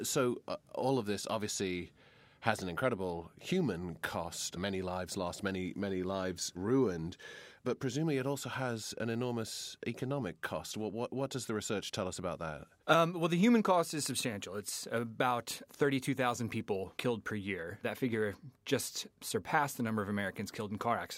so, uh, all of this obviously has an incredible human cost, many lives lost, many, many lives ruined. But presumably it also has an enormous economic cost. What, what, what does the research tell us about that? Um, well, the human cost is substantial. It's about 32,000 people killed per year. That figure just surpassed the number of Americans killed in car